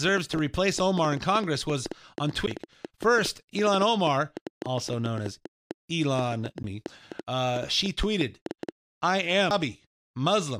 deserves to replace Omar in Congress was on Twitter week. First, Ilhan Omar, also known as Ilhan Nur Elmi, uh, she tweeted, I am hijabi, Muslim,